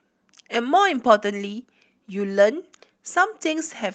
and more importantly you learn some things have